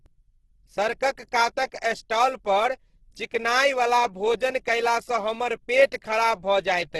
सड़कक कातक स्टाल पर चिकनाइवला भोजन कयलासँ हमर पेट खराब भऽ जाइत